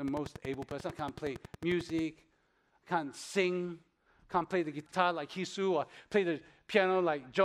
the most able person. I can't play music, I can't sing, I can't play the guitar like Hisu, or play the piano like